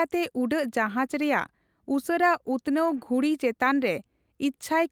ᱩᱰᱟᱹᱜ ᱡᱟᱦᱟᱡᱽ ᱨᱮᱭᱟᱜ ᱩᱥᱟᱹᱨᱟ ᱩᱛᱱᱟᱹᱣ ᱜᱷᱩᱲᱤ ᱪᱮᱛᱟᱱ ᱨᱮ ᱤᱪᱪᱷᱟᱹᱭ